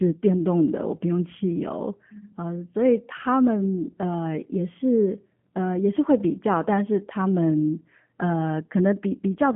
电动的，我不用汽油。呃，所以他们呃也是呃也是会比较，但是他们呃可能比比较